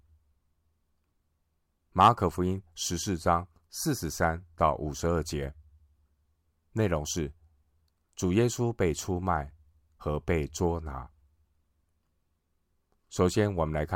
马可福音十四章四十三到五十二节内容是主耶稣被出卖和被捉拿。首先，我们来看